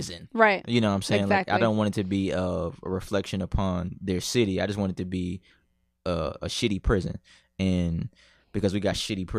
Right. You know what I'm saying? Exactly. Like I don't want it to be a, a reflection upon their city. I just want it to be a, a, shitty prison. And because we got shitty